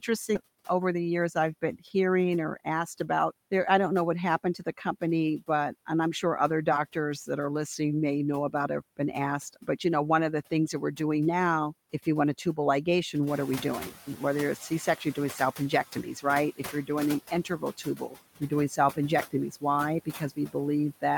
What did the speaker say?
interesting that over the years I've been hearing or asked about there I don't know what happened to the company but and I'm sure other doctors that are listening may know about it have been asked but you know one of the things that we're doing now if you want a tubal ligation what are we doing whether it's C-section you're doing salpingectomies right if you're doing an interval tubal you're doing salpingectomies. Why? Because we believe